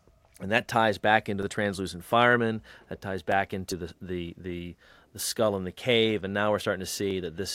And that ties back into the translucent fireman. That ties back into the, the, the the skull in the cave, and now we're starting to see that this